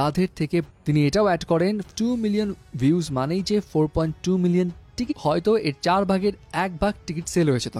রাধের থেকে তিনি এটাও অ্যাড করেন টু মিলিয়ন ভিউজ মানেই যে four point two million ticket হয়তো এর চার ভাগের এক ভাগ টিকিট সেল হয়েছে